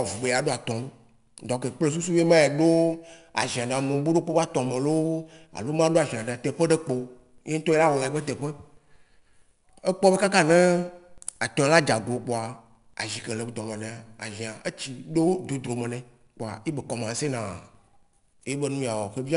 avu be ya ɖo atɔ̃a ɖo. Dõk kple susu be ma yi ɖo azi ɖe amebu ɖekpe be atɔ̃me lo, alo ma ɖo azia ɖe teƒe ɖekpeo. Ye ŋ'tɔ ye la wɔ ye be teƒe. E kpɔ be kaka ne atɔ̃a la dzago kpoa, azi ke le dɔme nɛa, azia e tsi ɖo drzdrome me ne. Kpoa ye be kɔmãse na ye be nuya wɔwɔ. xeviawo